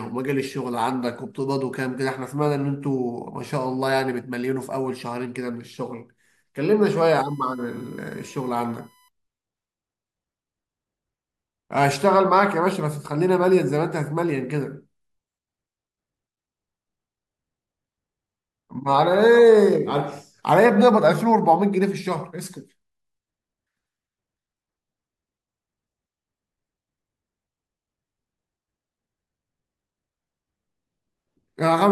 ومجال الشغل عندك وبتقبضوا كام كده إحنا سمعنا إن أنتوا ما شاء الله يعني بتمليونوا في أول شهرين كده من الشغل كلمنا شوية يا عم عن ال- الشغل عندك هشتغل معاك يا باشا بس تخلينا مليان زي ما أنت هتمليان كده ما على إيه على, على إيه بنقبض 2400 جنيه في الشهر اسكت يا غمزة